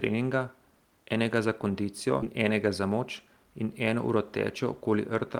treninga, enega za kondicijo in enega za moč, in eno uro tečejo okoli rta